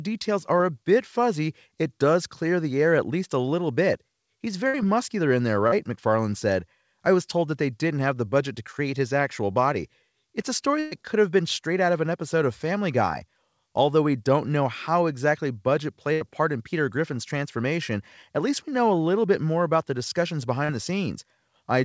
details are a bit fuzzy, it does clear the air at least a little bit. He's very muscular in there, right? MacFarlane said. I was told that they didn't have the budget to create his actual body. It's a story that could have been straight out of an episode of Family Guy Although we don't know how exactly budget played a part in Peter Griffin's transformation, at least we know a little bit more about the discussions behind the scenes.